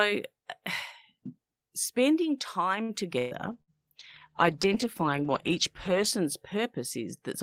uh, spending time together, identifying what each person's purpose is that's